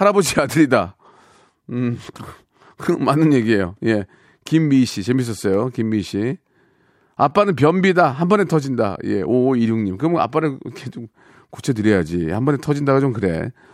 할아버지 아들이다. 음, 그 많은 얘기예요. 예, 김미희 씨 재밌었어요. 김미희 씨. 아빠는 변비다. 한 번에 터진다. 예, 5526님. 그러면 아빠를 이렇게 좀 고쳐드려야지. 한 번에 터진다가 좀 그래.